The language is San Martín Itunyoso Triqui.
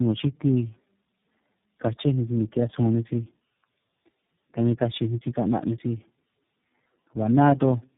'ngo xíti kaché nej sij ni ki'hiaj sun nej sij, ta huin kachij nej sij ka'naj nej sij ba ná toj,